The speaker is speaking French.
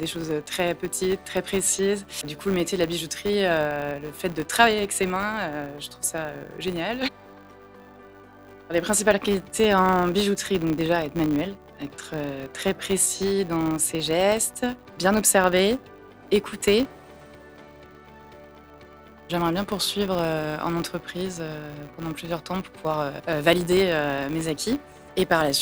des choses très petites, très précises. Du coup, le métier de la bijouterie, le fait de travailler avec ses mains, je trouve ça génial. Les principales qualités en bijouterie, donc déjà être manuel, être très précis dans ses gestes, bien observer, écouter J'aimerais bien poursuivre euh, en entreprise euh, pendant plusieurs temps pour pouvoir euh, valider mes acquis. Et par la